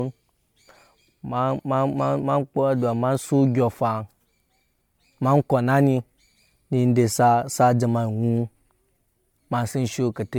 kpiwu abɔk ma suŋ odyɔn afaŋ ma kona ni ende sa jama eŋu ma sn show kete